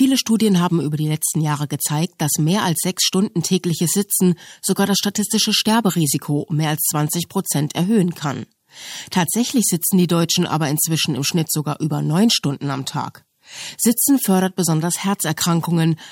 Viele Studien haben über die letzten Jahre gezeigt, dass mehr als sechs Stunden tägliches Sitzen sogar das statistische Sterberisiko um mehr als 20 Prozent erhöhen kann. Tatsächlich sitzen die Deutschen aber inzwischen im Schnitt sogar über neun Stunden am Tag. Sitzen fördert besonders Herzerkrankungen,